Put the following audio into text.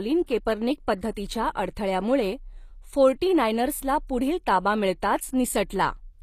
Colin Kaepernick पद्धतीच्या अडथळ्यामुळे फोर्टीनायनर्सला पुढील ताबा मिळताच निसटला.